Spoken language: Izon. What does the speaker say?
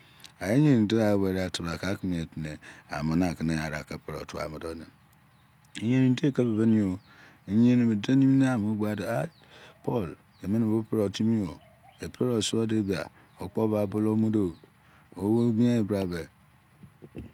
A e yerin digha weri a, tibra ki aki mien timi aki ni ani aki pere tuaam do ne? Yerin dii ki bibi ni yo. Yerin di nimi yai bo, bo gbaa de, paul. Emini bo pere o timi yo. E peree suo de bia, wo kpo ba bolou o mu do o. O wo mien yi bra be.